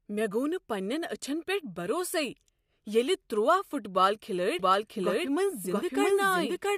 مےٚ گوو نہٕ پننٮ۪ن أچھن پٮ۪ٹھ بھروسَے ییلِہ تُرٛواہ فٹ بال كھِلٲڈۍ گۄپِھہ منٛز زندٕ کڑنہٕ آیہ۔